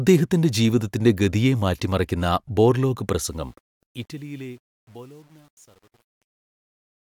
അദ്ദേഹത്തിന്റെ ജീവിതത്തിന്റെ ഗതിയെ മാറ്റിമറിക്കുന്ന ബോർലോഗ് പ്രസംഗം ഇറ്റലിയിലെ ബൊലോഗ്ന സർവകലാശാലയിൽ വച്ചാണ് നടത്തിയത്.